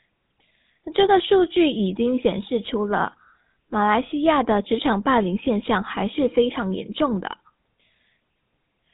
这个数据已经显示出了马来西亚的职场霸凌现象还是非常严重的。